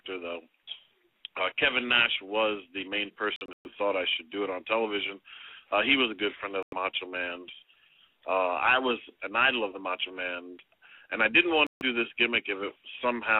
though uh, Kevin Nash was the main person who thought I should do it on television. Uh, he was a good friend of Macho Man's. Uh, I was an idol of the Macho Man, and I didn't want do this gimmick if it somehow